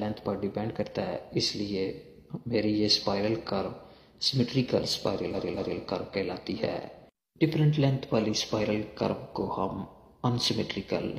length पर depend करता है इसलिए मेरी ये spiral curve symmetrical spiral curve कहलाती है डिफरेंट लेंथ वाली स्पायरल कर्व को हम अनसिमेट्रिकल